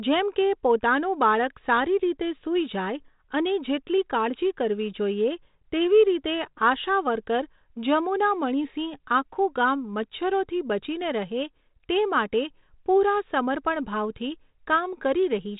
જેમ કે, પોતાનું બાળક સારી રીતે સૂઈ જાય અને જેટલી કાળજી કરવી જોઈએ તેવી રીતે આશા વર્કર જમુના મણિસિંહ આખું ગામ મચ્છરોથી બચીને રહે તે માટે પૂરા સમર્પણ ભાવથી કામ કરી રહી